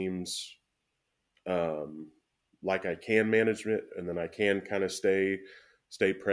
seems um, like I can manage it and then I can kind of stay stay